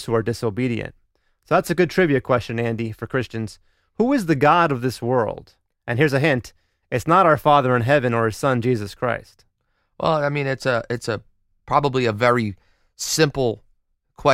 who are disobedient. So that's a good trivia question, Andy, for Christians. Who is the God of this world? And here's a hint it's not our Father in heaven or his Son, Jesus Christ. Well, I mean, it's a it's a probably a very simple